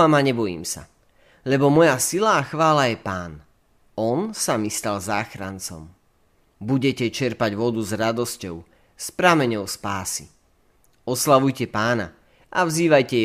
a nebojím sa, lebo moja sila a chvála je Pán. On sa mi stal záchrancom budete čerpať vodu s radosťou, s prameňou spásy. Oslavujte pána a vzývajte